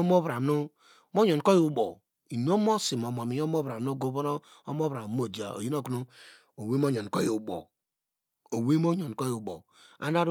omo uvam nu moyon ke oyi baw inum nu omomosi omon miwin omovram nu ogovamu ja oyiokono moyon ke oyi, bow and that